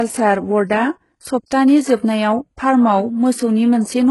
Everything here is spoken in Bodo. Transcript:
एग्रिकालसार ब'र्डआ सप्ताहनि जोबनायाव फार्मआव मोसौनि मोनसे